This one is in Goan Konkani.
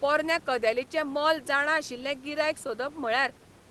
पोरन्या कदेलींचें मोल जाणां अशिल्लें गिरायक सोदप म्हळ्यार